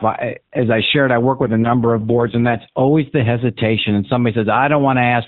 I, as I shared, I work with a number of boards, and that's always the hesitation. And somebody says, I don't want to ask